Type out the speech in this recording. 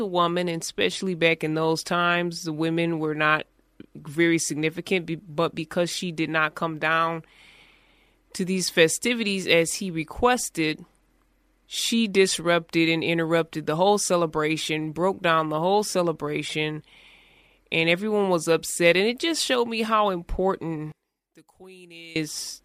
a woman, and especially back in those times, the women were not very significant. But because she did not come down to these festivities as he requested, she disrupted and interrupted the whole celebration, broke down the whole celebration, and everyone was upset. And it just showed me how important the queen is